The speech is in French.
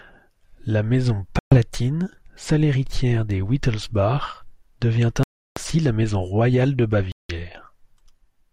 La maison palatine, seule héritière des Wittelsbach, devint ainsi la maison royale de Bavière.